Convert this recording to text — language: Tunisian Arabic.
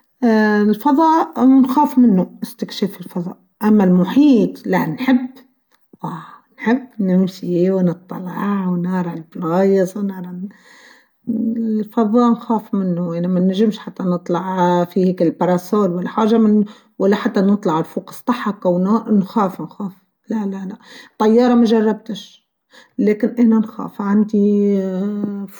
الفظاء نخاف منه إستكشاف الفظاف أما المحيط لا نحب نمشي و نطلع نرى بالغايز و نرى ، الفظاء نخاف منه يعني منجمش حتى نطلع في هاكا الباراسور الحجر ولا حتى نطلع فوق سطاح كانهو نخاف نخاف لا لا طياره ماجربتش لاكن انا نخاف عندي